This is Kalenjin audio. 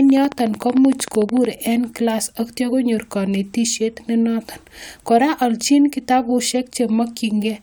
yoton komuch kobuur en kilas ak yeityoo konyoor konetisiet nenotok. Koraa alchin Kitabusiek chemokyingei